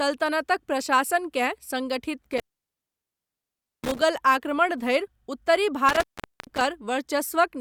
सल्तनतक प्रशासनकेँ संगठित मुगल आक्रमण धरि उत्तरी भारत एकर वर्चस्वक